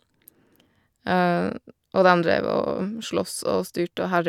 Og dem dreiv og sloss og styrte og herja